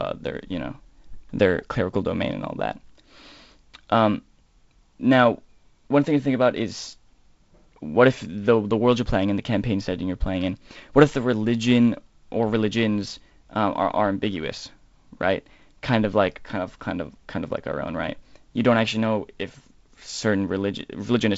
uh, their you know their clerical domain and all that. Um, now, one thing to think about is what if the the world you're playing in, the campaign setting you're playing in, what if the religion or religions um, are are ambiguous, right? Kind of like kind of kind of kind of like our own, right? You don't actually know if certain religion religion